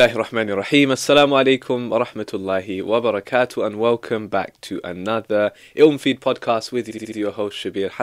ar-Rahman ar-Rahim. Assalamu alaikum wa rahmatullahi wa barakatuh, and welcome back to another Ilm Feed podcast with your host Shabir